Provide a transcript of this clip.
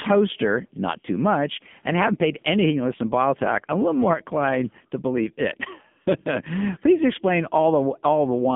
poster, not too much, and haven't paid anything less than bottle talk, I'm a little more inclined to believe it. Please explain all the all the wine